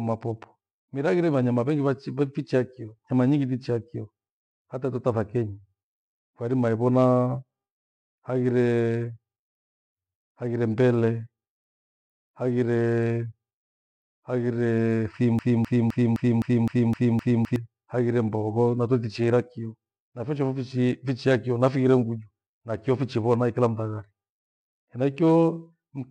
mapopo mira kinde manya mabeghi wachi weficha kio emanyingi tichiya kio. Hata tota tha kenyi kwa irima ivonaa, hangire hangire mbele, hangire hangire thimba hangire mbogho nazotichira kio. Nathuchu utuchie vichia kio na firee unguju na kio fichivo naikila mtadhari, henaicho